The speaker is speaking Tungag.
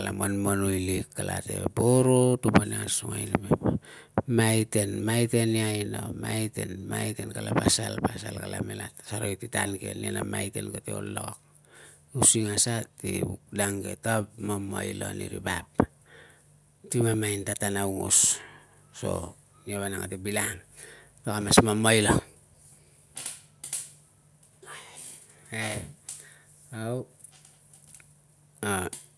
kala manmanuai lik, kala te boro tuman i asungai i maiten, maiten i aina, maiten, maiten kala pasal, pasal, kala mela sarai ti tan ke nia na maiten kate ol lakak using asa, ti dang ke, tab mamaila ni ri vap ti mamain ta tan aungos. So nia vanang, kate bilangang. Taka mas mamaila au, a